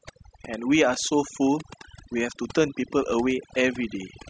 and we are so full we have to turn people away every day